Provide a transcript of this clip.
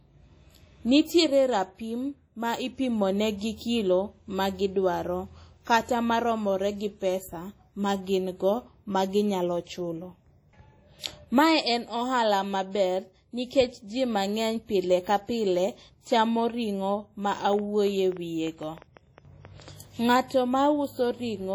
Nitiere re rapim ma ipimo ne gi kilo ma gidwaro kata maromore gi pesa ma gin go maginyalo chulo. Mae en ohala maber nikech jii mang'eny pile ka pile chamo ringo ma awuoye wiye go. Ng'ato mauso ring'o